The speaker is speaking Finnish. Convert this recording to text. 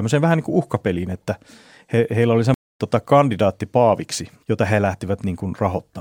tämmöiseen vähän niin kuin uhkapeliin, että he, heillä oli semmoinen tota, kandidaatti paaviksi, jota he lähtivät niin kuin rahoittamaan,